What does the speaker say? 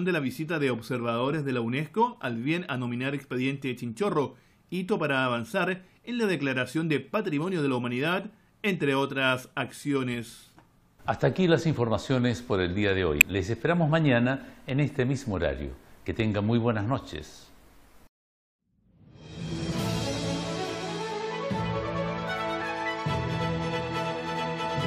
de la visita de observadores de la UNESCO al bien a nominar expediente Chinchorro, hito para avanzar en la declaración de Patrimonio de la Humanidad, entre otras acciones. Hasta aquí las informaciones por el día de hoy. Les esperamos mañana en este mismo horario. Que tengan muy buenas noches.